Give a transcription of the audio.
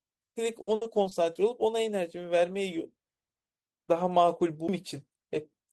Direkt ona konsantre olup ona enerjimi vermeye daha makul bulduğum için hep